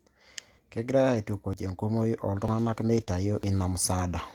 Kegirai aitukuj enkumoi oltung'anak meitayu ina musaada